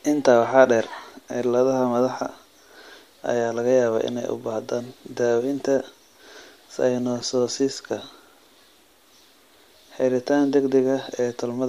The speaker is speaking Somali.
Intaa waxaa dheer, cilladaha madaxa ayaa laga yaabaa inay u baahdaan daaweynta synososiska (xiritaan degdeg ah ee tolmada